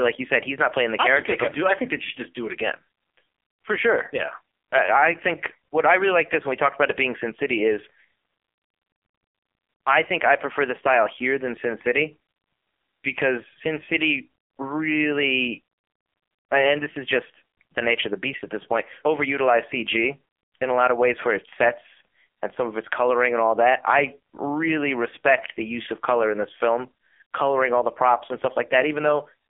like you said, he's not playing the I think character, they could do. I think they should just do it again. for sure. Yeah, I I think what I really like this when we talked about it being Sin City is I think I prefer the style here than Sin City because Sin City really and this is just the nature of the beast at this point, overutilize CG in a lot of ways for its sets and some of its coloring and all that. I really respect the use of color in this film, coloring all the props and stuff like that, even though